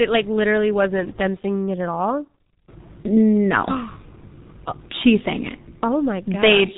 it like literally wasn't them singing it at all? No. she sang it. Oh my god. They